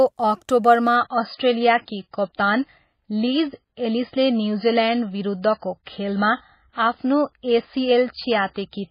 अक्टोबरमा अस्ट्रेलियाकी कप्तान लिज एलिसले न्युजिल्यान्डविरुद्धको खेलमा आफ्नो एसिएल च्यातेकी